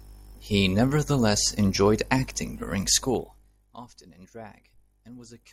He nevertheless enjoyed acting during school, often in drag, and was a